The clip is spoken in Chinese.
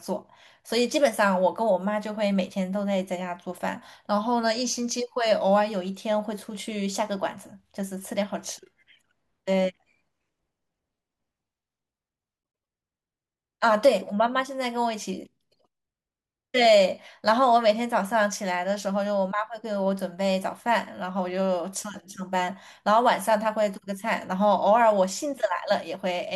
做，所以基本上我跟我妈就会每天都在在家做饭，然后呢，一星期会偶尔有一天会出去下个馆子，就是吃点好吃。对啊，对，我妈妈现在跟我一起。对，然后我每天早上起来的时候，就我妈会给我准备早饭，然后我就吃了上班。然后晚上她会做个菜，然后偶尔我兴致来了也会哎